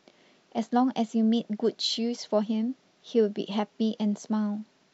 as long as you made good shoes for him he would be happy and smile